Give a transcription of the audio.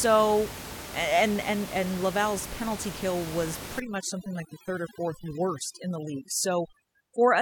So and and and Laval's penalty kill was pretty much something like the third or fourth worst in the league. So for a